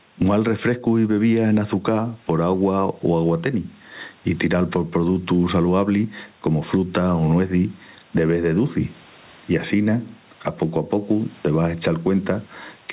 Mual refrescus i bebías enaçucás por augua o aguatenis, i tiral por produtus saluablis comu frutas o nuezis de vés de ducis. I assina a pocu a pocu te vas a echal cuenta que